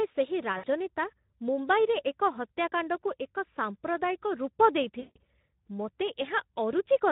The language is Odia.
ସେହି ରାଜନେତା ମୁମ୍ବାଇରେ ଏକ ହତ୍ୟାକାଣ୍ଡକୁ ଏକ ସାମ୍ପ୍ରଦାୟିକ ରୂପ ଦେଇଥିଲେ, ମୋତେ ଏହା ଅରୁଚିକର